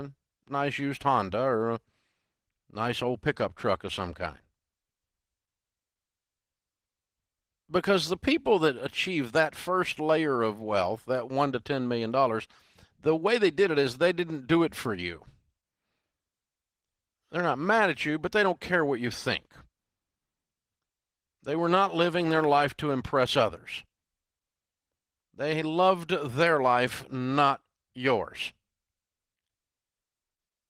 a nice used Honda or a nice old pickup truck of some kind. Because the people that achieve that first layer of wealth, that one to ten million dollars, the way they did it is they didn't do it for you. They're not mad at you, but they don't care what you think. They were not living their life to impress others. They loved their life, not yours.